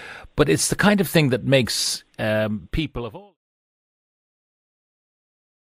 But it's the kind of thing that makes um, people of all ages worry when they're traversing the capital